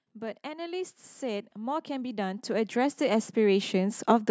but analysts said more can be done to address the aspirations of